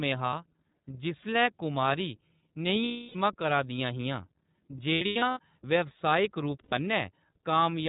हा जिसलै कुमारी नेहियां फिल्मां करा दियां हियां जेह्‌‌ड़ियां व्यावसायिक रूप कन्नै कामयाब